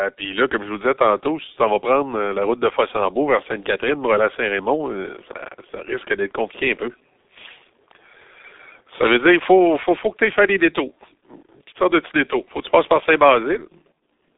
puis là, comme je vous disais tantôt, si tu t'en vas prendre euh, la route de Fossambeau vers Sainte-Catherine pour Saint-Raymond, euh, ça, risque d'être compliqué un peu. Ça veut dire qu'il faut, faut, que tu aies fait des détours. Toutes sorte de petits détours. faut que tu passes par Saint-Basile,